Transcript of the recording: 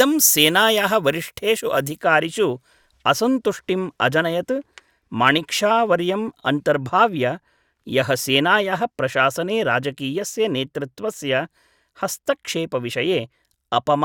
इदं, सेनायाः वरिष्ठेषु अधिकारिषु असन्तुष्टिम् अजनयत्, माणिक् शा वर्यम् अन्तर्भाव्य, यः सेनायाः प्रशासने राजकीयस्य नेतृत्वस्य हस्तक्षेपविषये